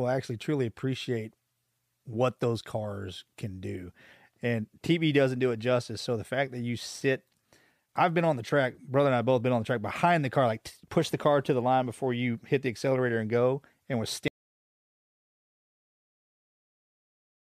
actually truly appreciate what those cars can do. And TV doesn't do it justice. So the fact that you sit, I've been on the track, brother and I both been on the track behind the car, like t- push the car to the line before you hit the accelerator and go. And we're standing literally